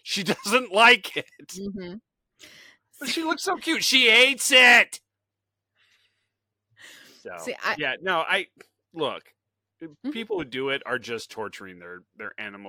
She doesn't like it. Mm-hmm. But she looks so cute. She hates it. So See, I, yeah, no, I look. Eh, mm-hmm. People who do it are just torturing their their animals